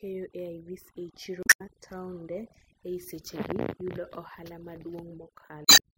keyo AIVs ei chiro townde ei sechegi, yudo ohala maduong' mokalo